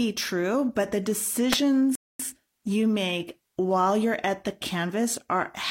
be true, but the decisions you make while you're at the canvas are